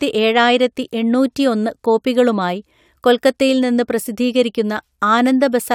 പന്ത്രണ്ട്ലക്ഷത്തിഎഴുപത്തിഏഴായിരത്തിഎണ്ണൂറ്റിഒന്ന് കോപ്പികളുമായി കൊൽക്കത്തയിൽനിന്ന് പ്രസിദ്ധീകരിക്കുന്ന ആനന്ദ ബസാർ